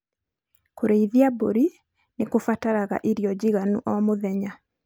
Kũrĩithia mbũri nĩ kũbataraga irio njiganu oo mũthenya.